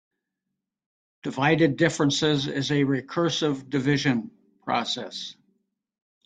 Divided differences is a recursive division process.